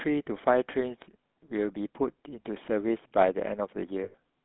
three to five trains will be put into service by the end of the year